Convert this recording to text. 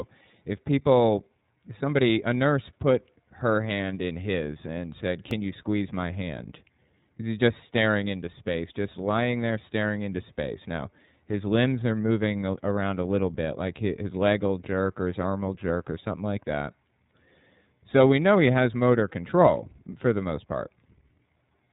if people, somebody, a nurse put her hand in his and said, "Can you squeeze my hand?" He's just staring into space, just lying there staring into space. Now, his limbs are moving a- around a little bit, like his leg will jerk or his arm will jerk or something like that. So we know he has motor control for the most part.